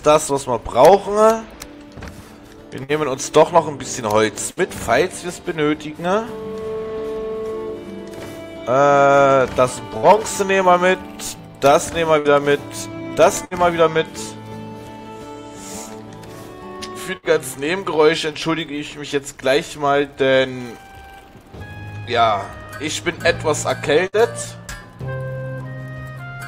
das, was wir brauchen. Wir nehmen uns doch noch ein bisschen Holz mit, falls wir es benötigen. Äh, das Bronze nehmen wir mit. Das nehmen wir wieder mit. Das nehmen wir wieder mit für die ganzen Nebengeräusche entschuldige ich mich jetzt gleich mal, denn... Ja, ich bin etwas erkältet.